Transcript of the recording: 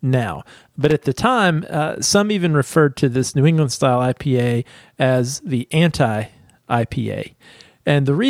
now. But at the time, uh, some even referred to this New England style IPA as the anti IPA. And the